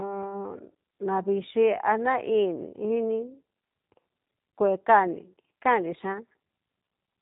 on. na vixhii a na ini, kue kani kandri xhian,